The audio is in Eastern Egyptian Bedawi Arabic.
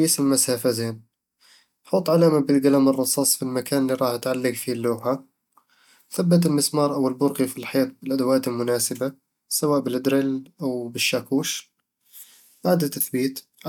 المسافة زين حط علامة بالقلم الرصاص في المكان اللي راح تعلق فيه اللوحة ثبّت المسمار أو البرغي في الحيط بالأدوات المناسبة، سواء بالدريل أو بالشاكوش بعد التثبيت،